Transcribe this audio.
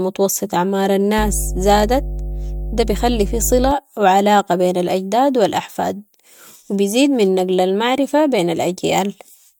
متوسط اعمار الناس زادت، ده بيخلي في صلة و علاقه بين الاجداد و الاحفاد و بزيد من نقل المعرفة بين الاجيال.